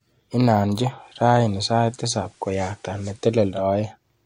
Inanchi rani sait tisap koyakta neteleldoe.